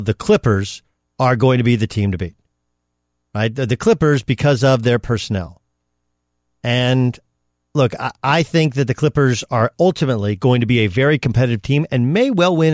the Clippers are going to be the team to beat, right? The, the Clippers because of their personnel. And look, I, I think that the Clippers are ultimately going to be a very competitive team and may well win